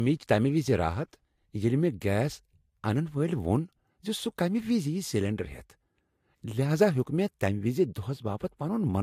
میج تمہِ وِزِ راحت ییٚلہِ مےٚ گیس انن وٲلۍ ووٚن زِ سُہ کمہِ وِزِ ییہِ سلٮ۪نٛڈر ہٮ۪تھ ،لہاذا ہیوٚک مےٚ تمہِ وِزِ دۄہس باپت پنُن